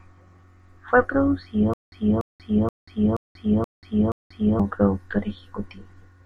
Fue producido como productor ejecutivo.